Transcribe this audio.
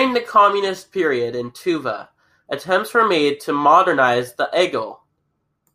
the communist period in Tuva attempts were made to "modernize" the igil.